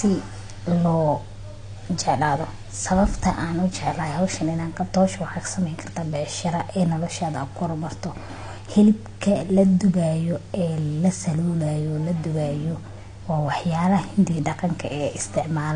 so loo jeclado sababtoo aan u jeclay owshaan inaan ka dooshu xog sameyn ka dambeeya shirar ee noloshaada gurmato hilibka la dubaayo ee la saluulayo la duwayo oo waxyaabaha intii dhaqanka ee isticmaalaan